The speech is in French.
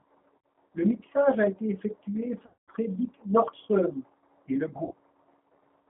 Le mixage a été effectué par Fredrik Nordström et le groupe.